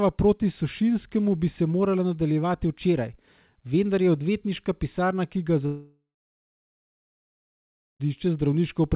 proti Sušinskemu bi se morala nadaljevati včeraj, vendar je odvetniška pisarna, ki ga sodišče zdravniško